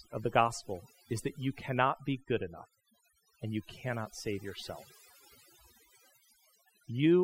of the gospel is that you cannot be good enough and you cannot save yourself. You